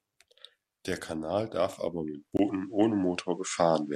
Der Kanal darf aber mit Booten ohne Motor befahren